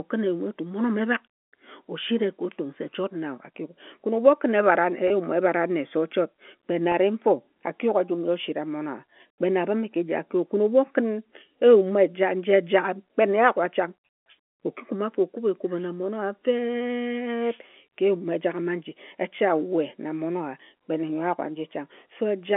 okhin eyum etung mmon ome bhak, o shiri ye ka otung se chot nna o, a ki yuk. Khin ebhu okhin eyum abharane se ochot, kpe nne ari nfo, aki yuk ejum nji oshira mmon owa. Kpe nne abhime ka eji aki yuk. Khin ebhu okhin eyum eja nji ejagham, kpe nne nyo a yuga chang. O ki kume afo okubhe ekubhe na mmon owa feeeb ka eyum ejagham aji echa na we na mmon owa kpe nne nyo a yuga nji chang. So ejagham